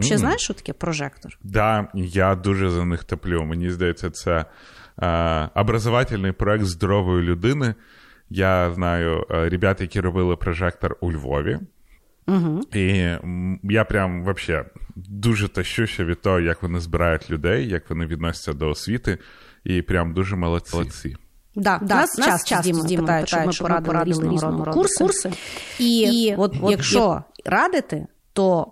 Взагалі mm. знаєш, що таке прожектор? Так, да, я дуже за них топлю. Мені здається, це Е, образовательний проект здорової людини. Я знаю е, ребят, які робили прожектор у Львові. Угу. І я прям вообще дуже тащуся від того, як вони збирають людей, як вони відносяться до освіти, і прям дуже молодці. Да, нас часто з Дімою питають, щоб ми порадили різного роду курси. І от якщо радити, то